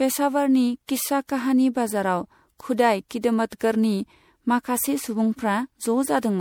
पेशावारनि किस्सा कहानी बाजाराव खुदाइ खिदमतगरनि माखासे सुबुंफ्रा ज' जादोंमोन।